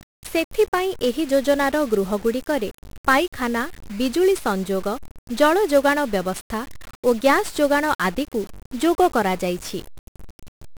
ସେଥିପାଇଁ ଏହି ଯୋଜନାର ଗୃହଗୁଡ଼ିକରେ ପାଇଖାନା, ବିଜୁଳୀ ସଂଯୋଗ, ଜଳଯୋଗାଣ ବ୍ୟବସ୍ଥା ଓ ଗ୍ୟାସ୍‌ ଯୋଗାଣ ଆଦିକୁ ଯୋଗ କରାଯାଇଛି ।